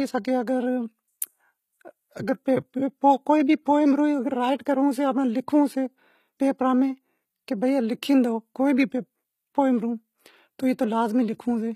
کوئی بھی پوئیم رائیٹ کرنڑو سے، کہ بھئی ای لکھی ڈیو تو ای لازمی لکھنڑو پڑشے۔